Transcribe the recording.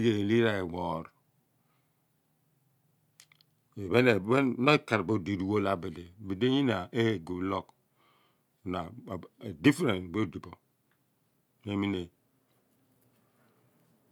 natighadi re woor iphen na kaar bour odi ruwool abidi nyna eeghu unloogh now a different phe odibo meminean.